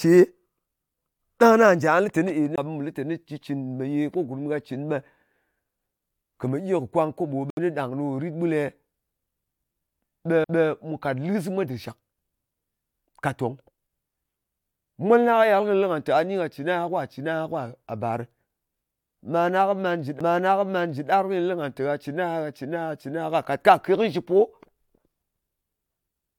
ce, ɗang na nja lɨ teni ka ɓe mù lɨ teni shitcɨn mè ye ko gurm gha cɨn ɓe, kɨ mɨ gyi kɨ kwàng koɓo ni ɗàng ɗo rit ɓul e? Ɓe mu kàt lis mwa dɨ shàk ka tong. Molna kɨ yal kɨy lɨ ngan tè, gha ni gha cɨn aha, ka cɨn aha, kwa a barɨ. Mana kɨ man jɨ ɗar kɨy lɨ ngan te, gha cɨn aha, gha cɨn aha, gha cɨn aha ka kàt ka ke kɨnɨ shɨ po.